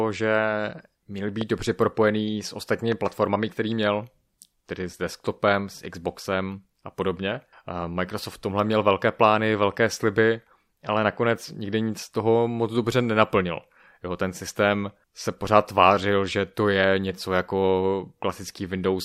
že měl být dobře propojený s ostatními platformami, který měl, tedy s desktopem, s Xboxem a podobně. Microsoft v tomhle měl velké plány, velké sliby, ale nakonec nikdy nic z toho moc dobře nenaplnil. Jo, ten systém se pořád tvářil, že to je něco jako klasický Windows,